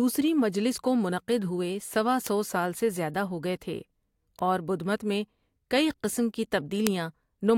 دوسری مجلس کو منعقد ہوئے سوا سو سال سے زیادہ ہو گئے تھے اور بدھ مت میں کئی قسم کی تبدیلیاں